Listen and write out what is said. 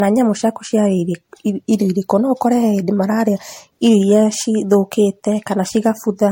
nyamũ ciaku ciarĩa irĩ irio irĩku, noũkore hĩndĩ mararĩa irio cithũkĩte kana cigabutha,